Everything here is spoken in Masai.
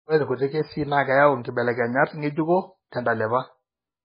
Ore irkuti kesii naa keyau inkibelekenyat ng'ejuko tentalipa.